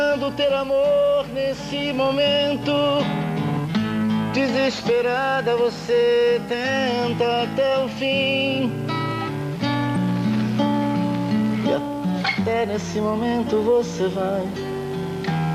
ter amor nesse momento. Desesperada você tenta até o fim. E até nesse momento você vai.